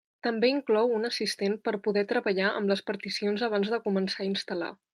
També inclou un assistent per poder treballar amb les particions abans de començar a instal·lar.